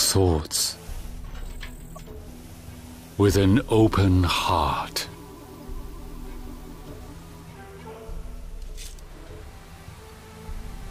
thoughts? With an open heart.